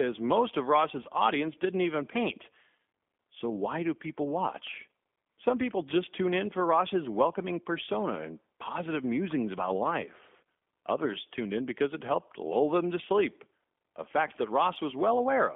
is, most of Ross's audience didn't even paint. So why do people watch? Some people just tune in for Ross's welcoming persona and positive musings about life. Others tuned in because it helped lull them to sleep, a fact that Ross was well aware